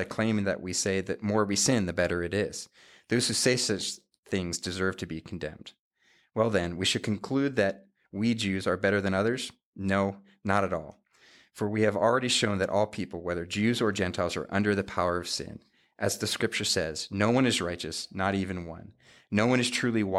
claiming that we say that more we sin, the better it is. Those who say such things deserve to be condemned. Well, then, we should conclude that we Jews are better than others? No, not at all. For we have already shown that all people, whether Jews or Gentiles, are under the power of sin. As the scripture says, no one is righteous, not even one. No one is truly